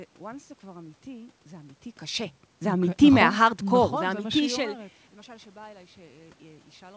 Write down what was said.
once זה כבר אמיתי, זה אמיתי קשה. זה אוקיי, אמיתי נכון, מההארדקור, נכון, זה אמיתי זה של... אומרת. למשל, שבאה אליי ש... אישה לא